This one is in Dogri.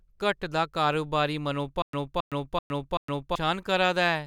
घटदी कारोबारी मनोभाव परेशान करै दा ऐ